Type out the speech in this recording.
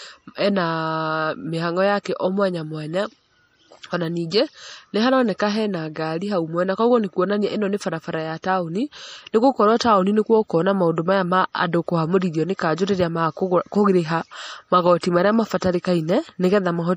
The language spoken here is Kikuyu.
ena mĩhango yake o mwanya mwanya, ona ningĩ nĩ haroneka hena ngari hau mwena, koguo nĩ kuonania ĩno nĩ barabara ya taũni, nĩ gũkorwo taũni nĩkuo gũkoragwo na maũndũ maya ma andũ kũhamũrithio nĩ kanjũ rĩrĩa maga kũgũ kũrĩha magoti marĩa mabatarĩkaine, nĩgetha mahote